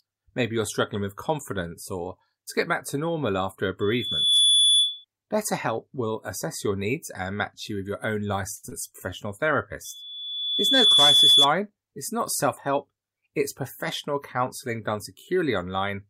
Maybe you're struggling with confidence or to get back to normal after a bereavement. BetterHelp will assess your needs and match you with your own licensed professional therapist. It's no crisis line, it's not self help, it's professional counselling done securely online,